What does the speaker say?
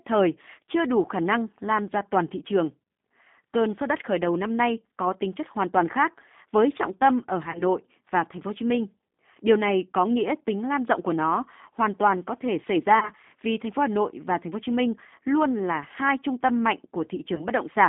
thời, chưa đủ khả năng lan ra toàn thị trường. Cơn sốt đất khởi đầu năm nay có tính chất hoàn toàn khác, với trọng tâm ở Hà Nội và Thành phố Hồ Chí Minh – Điều này có nghĩa tính lan rộng của nó hoàn toàn có thể xảy ra vì thành phố Hà Nội và thành phố Hồ Chí Minh luôn là hai trung tâm mạnh của thị trường bất động sản.